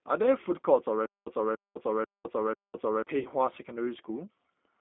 are there food courts or Pei Hwa Secondary School